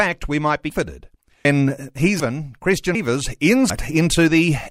fact, we might be comforted when he's given Christian believers insight into the